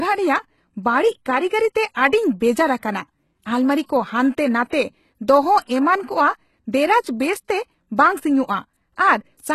ᱚᱲᱟᱜ ᱨᱮᱭᱟᱜ ᱵᱟᱹᱲᱤᱡ ᱠᱟᱹᱨᱤᱜᱚᱨᱤ ᱛᱮ ᱟᱹᱰᱤᱧ ᱵᱮᱡᱟᱨ ᱟᱠᱟᱱᱟ ᱾ ᱟᱞᱢᱟᱨᱤ ᱠᱚ ᱦᱟᱱᱛᱮᱼᱱᱟᱛᱮ ᱫᱚᱦᱚ ᱮᱢᱱᱟᱜᱼᱟ, ᱫᱮᱨᱟᱡᱽ ᱵᱮᱥ ᱛᱮ ᱵᱟᱝ ᱥᱤᱧᱚᱜᱼᱟ, ᱟᱨ